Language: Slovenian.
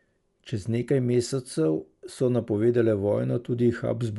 Čez nekaj mesecev so napovedale vojno tudi Habsburški